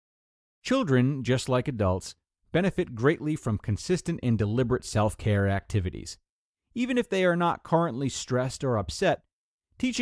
Children, just like adults, benefit greatly from consistent and deliberate self care activities. Even if they are not currently stressed or upset, teaching